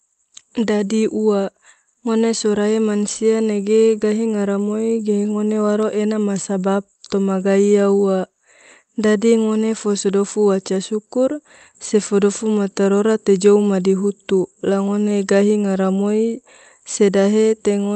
dadi ua, ngone sorai mannsia ne ge gahi ngaramoi ge ngone waro ena ma sabab toma gai iya ua, dadi ngone fo sodofu waca sukur se fodofu matorora te jou madihutu, la ngone gahi ngaramoi se dahe te